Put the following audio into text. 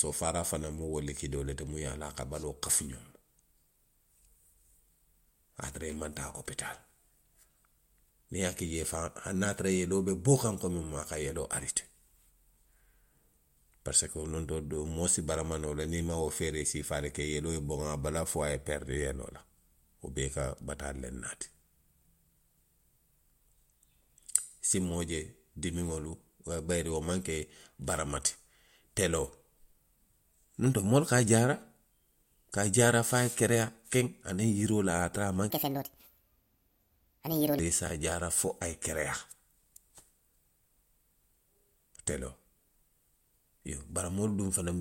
wo faaraa fanaŋ mu wo likidoo le ti muŋ ye a loŋ a ka baloo kafu ňoŋ ma. A ye a tara i maŋ taa opitaali. Niŋ i ye a ki jee faŋ. hani a ye a tara yeloo be bo kaŋ ko muŋ mu, a ka yeloo areetee parisiko nunto doo, moo si barama noo le niŋ i maŋ wo feeree siifaalu ke, yeloo ye boŋ a bala fo a ye peridi yeloo la wo bee ka bataalu le naati. I si moo je dimiŋolu, bayiri wo maŋ ke barama ti. teloo. nuŋ to, moolu ka a jaara, ka a jaara fo a ye kereyaa keŋ aniŋ yiroo la, a ye a tara a maŋ ke feŋ doo ti. hani ňiŋ yiroo, i se a jaara fo a ye kereyaa, teloo; iyoo, baramoolu duŋ fanaŋ